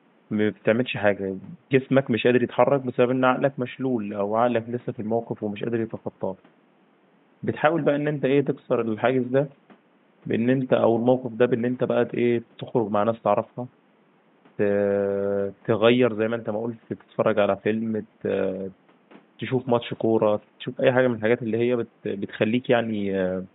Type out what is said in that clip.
ما بتعملش حاجة جسمك مش قادر يتحرك بسبب ان عقلك مشلول او عقلك لسه في الموقف ومش قادر يتخطاه بتحاول بقى ان انت ايه تكسر الحاجز ده بان انت او الموقف ده بان انت بقى ايه تخرج مع ناس تعرفها ت- تغير زي ما انت ما قلت تتفرج على فيلم ت- تشوف ماتش كورة تشوف اي حاجة من الحاجات اللي هي بت... بتخليك يعني آه،